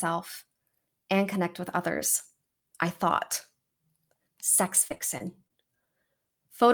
myself and connect with others. I thought. Sex fixin. Photos